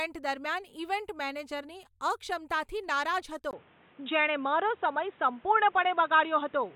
Event દરમિયાન event મેનેજરની અક્ષમતાથી નારાજ હતો, જેણે મારો સમય સંપૂર્ણપણે બગાડ્યો હતો.